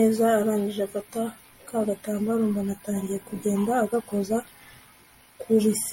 arangije afata kagatambaro mbona atangiye kugenda agakoza kubisebe